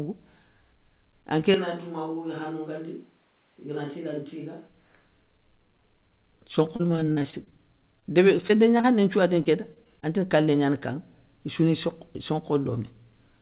mougou, anké nganagna tounou ma wouro yakhanou nga li, iganati ran ntiga, sonkholima na sigui, débé fédé gnakhané nthiou ya lini kéta, antini kalé gnana kanŋa issouni sonkh, sonkho lomé.